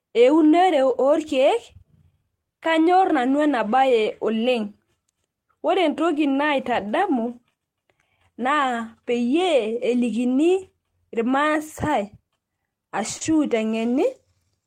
eunore orkeek, kanyor nanu ena sbae oleng. ore entoki naitadamu naa peyie elikini irmaasae ashu itengeni